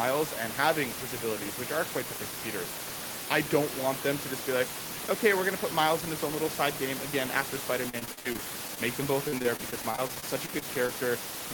Miles and having his abilities, which are quite different to Peter's, I don't want them to just be like, okay, we're going to put Miles in his own little side game again after Spider Man 2. Make them both in there because Miles is such a good character. He's